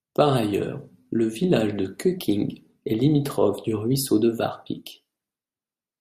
Par ailleurs, le village de Kœking est limitrophe du ruisseau de Warpich.